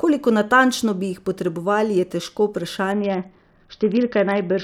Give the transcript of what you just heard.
Koliko natančno bi jih potrebovali, je težko vprašanje, številka je najbrž